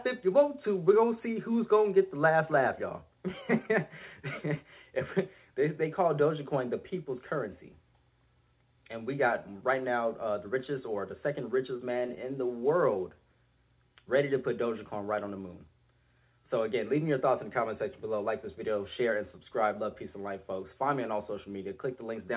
if you want to. We're going to see who's going to get the last laugh, y'all. they, they call Dogecoin the people's currency. And we got right now uh, the richest or the second richest man in the world ready to put Dogecoin right on the moon. So again, leave me your thoughts in the comment section below. Like this video, share, and subscribe. Love, peace, and light, folks. Find me on all social media. Click the links down